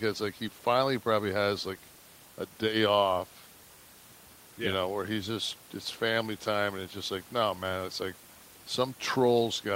because like he finally probably has like a day off, yeah. you know, where he's just it's family time and it's just like no man, it's like some troll's got